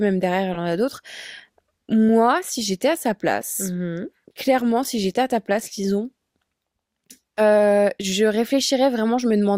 même derrière, elle en a d'autres. Moi, si j'étais à sa place, mm-hmm. clairement, si j'étais à ta place, disons, euh, je réfléchirais vraiment, je me